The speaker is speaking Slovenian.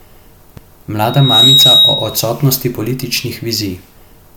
Mlada mamica o odsotnosti političnih vizij.